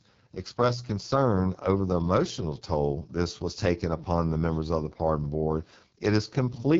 expressed concern over the emotional toll this was taken upon the members of the pardon board, it is completely